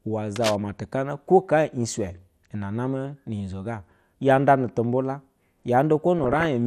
Iwe zawa matekana kwo kaa i’inswe na namɛ nu-unyizo ga. Ya nda na tumbula, yaa nda kwo nu uraij